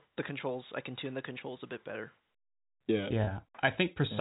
the controls I can tune the controls a bit better. Yeah, yeah. I think